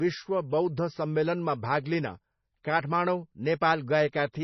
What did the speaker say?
विश्व बौद्ध सम्मेलनमा भाग लिन काठमाडौँ नेपाल गएका